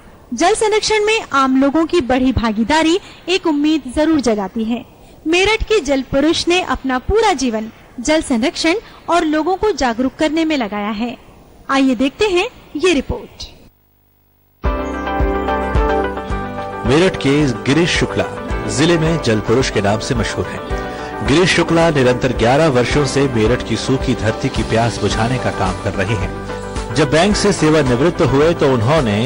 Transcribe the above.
जल संरक्षण में आम लोगों की बड़ी भागीदारी एक उम्मीद जरूर जगाती है मेरठ के जल पुरुष ने अपना पूरा जीवन जल संरक्षण और लोगों को जागरूक करने में लगाया है आइए देखते हैं ये रिपोर्ट मेरठ के गिरीश शुक्ला जिले में जल पुरुष के नाम से मशहूर है गिरीश शुक्ला निरंतर 11 वर्षों से मेरठ की सूखी धरती की प्यास बुझाने का काम कर रहे हैं जब बैंक से सेवानिवृत्त हुए तो उन्होंने